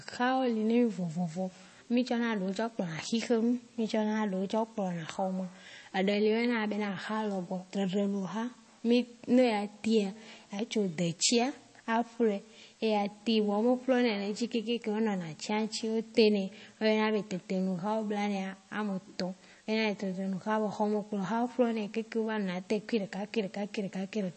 Ehã wo li ne vovovo mí tsɔ klpɔna ashihẽnu mí tsɔ klpɔna hɔme. Eɖe le yɔnɛ be na ehã lɔbɔ, tretrenu hã. Mí, ne eya te ya a tso detsia a ƒlɔɛ eya te vɔa me ƒlɔnɛ le eŋtsi ya keke ke nɔna atsia ŋtsi, o te nɛ. O yɔna be tete nu hã o blanɛ a- ame tɔ eyɔna tretrenu hã m be hɔme kplɔ hã. O ƒlɔnɛ keke o va nɔna te kui ɖeka kui ɖeka kui